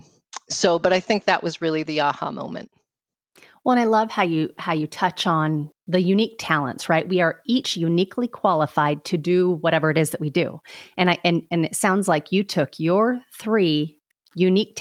so but I think that was really the aha moment. Well, and I love how you how you touch on the unique talents, right? We are each uniquely qualified to do whatever it is that we do. And I and and it sounds like you took your 3 unique